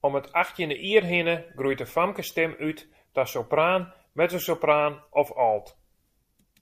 Om it achttjinde jier hinne groeit de famkesstim út ta sopraan, mezzosopraan of alt.